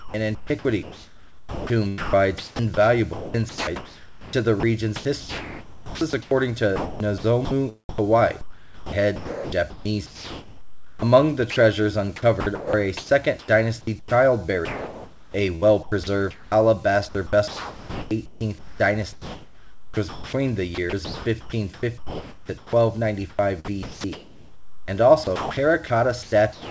and Antiquities, the tomb provides invaluable insights into the region's history. This is according to Nozomu Kawai, the head of the Japanese team. Among the treasures uncovered are a Second Dynasty child burial, a well preserved alabaster vessel from the 18th dynasty, which was between the years of 1550 to 1295 BC and also terracotta statues